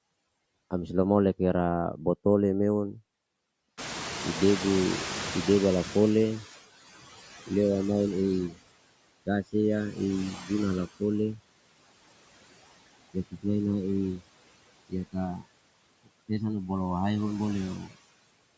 abisnamolek ira botole meon idebu ideba la fole lewa maun i kasea i buna la fole yakif nai nai i yaka esana no bolo hae hun bole o